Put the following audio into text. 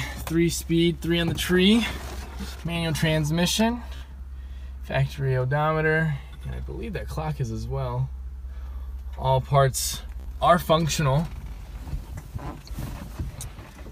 three speed three on the tree manual transmission, factory odometer, and I believe that clock is as well. All parts are functional.